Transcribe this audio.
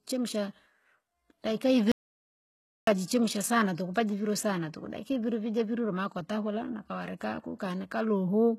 kuchemsha, daika iviri pa jichemshe sana tuku pa jivire sana tuku daki vilije vililwa ma ukatahula naka ware kako kani kaluhu.